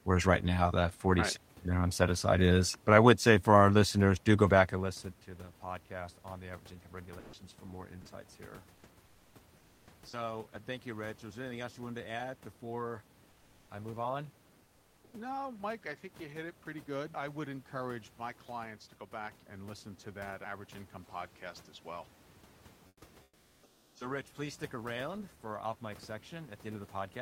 whereas right now the forty right. minimum set aside is. But I would say for our listeners, do go back and listen to the podcast on the average income regulations for more insights here. So uh, thank you, Reg. Was there anything else you wanted to add before I move on? No, Mike, I think you hit it pretty good. I would encourage my clients to go back and listen to that average income podcast as well. So, Rich, please stick around for our off mic section at the end of the podcast,